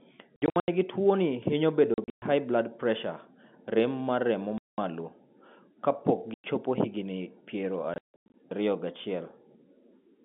Joma nigi tuwoni hinyo bedo gi high blood pressure (rem mar remo malo) kapok gichopo higini 21.